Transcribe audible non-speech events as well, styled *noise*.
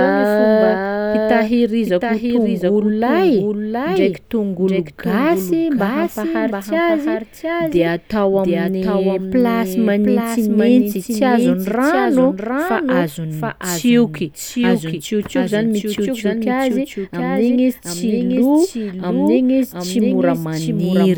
zao gny fomba *hesitation* hitahirizako tongolo lay ndraiky tongolo gasy mba hampaharitsy azy de atao amin'ny plasy manintsinintsy tsy azon'ny rano fa azon'ny tsioky, azon'ny tsiotsioky zany mitsiotsioka azy, amin'igny izy tsy lo, amin'igny izy tsy mora